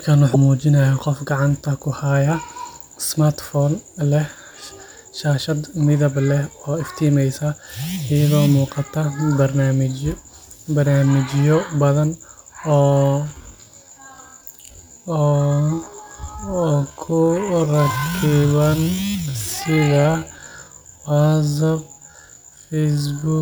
wuxuu muujinayaa qof gacanta ku haya taleefan casri ah oo leh shaashad weyn oo iftiimaysa. Shaashada waxaa ka muuqda barnaamijyo badan oo caan ah sida WhatsApp, Facebook,